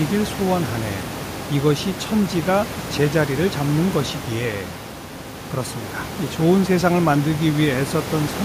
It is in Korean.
소원하네. 이것이 천지가 제자리를 잡는 것이기에 그렇습니다. 이 좋은 세상을 만들기 위해 애썼던